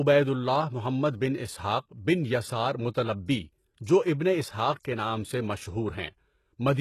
عُبَیدُ اللہ Muhammad bin Ishaq bin Yasar Muttalibi جو ابنِ Ishaq کے نام سے مشہور ہیں